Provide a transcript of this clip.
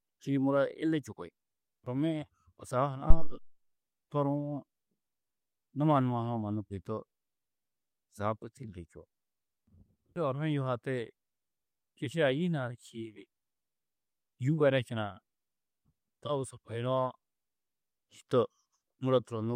čîidi muro illi čubi, ormi-ĩ busau hunã du toruwo, numa numa hunuo mannu kôi to zabtu tigiri čuo, de ormi-ĩ yuhati, kiši ayî hunã du čîi di yî werečunã tobusu buyunoo, yî to muro turonnu